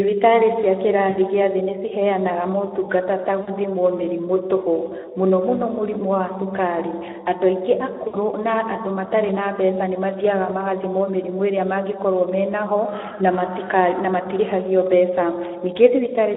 Thibitarĩ cia kĩrathi gĩa thĩ nĩciheanaga motungata ta gũthimwo mĩrimũ tũhũ, mũno mũno mũrimũ wa cukari. Andũ aingĩ akũrũ na andũ matarĩ na mbeca nĩ mathiaga magathimwo mĩrimũ ĩrĩa mangĩkorwo menaho, na na matirĩhagio mbeca. Nĩngĩ thibitarĩ